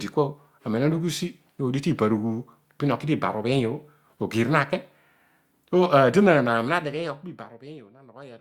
Noki tibarabadi so adonaan ami na degheiy okpo ibarubhuy o na noghoiy